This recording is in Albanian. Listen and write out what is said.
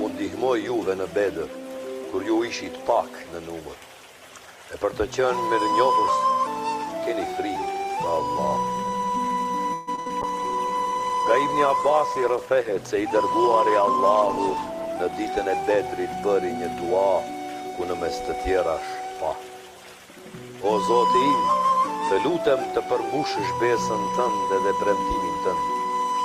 u ndihmoi juve në Bedër, kur ju ishit pak në numër. E për të qenë mirënjohës, keni frikë me Allah. Ka ibn Abbas i rëfehet se i dërguari Allahut në ditën e Bedrit bëri një dua ku në mes të tjera shpa. O Zotë imë, të lutem të përmbushësh besën tënde dhe premtimin tënd.